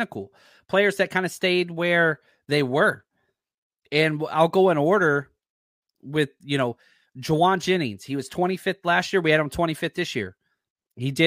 identical players that kind of stayed where they were. And I'll go in order with, you know, Jauan Jennings. He was 25th last year. We had him 25th this year he did